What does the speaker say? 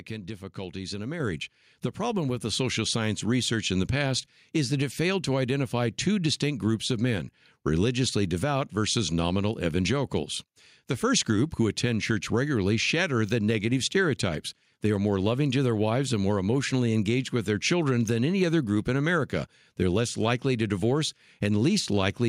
difficulties in a marriage. The problem with the social science research in the past is that it failed to identify two distinct groups of men religiously devout versus nominal evangelicals. The first group, who attend church regularly, shatter the negative stereotypes. They are more loving to their wives and more emotionally engaged with their children than any other group in America. They're less likely to divorce and least likely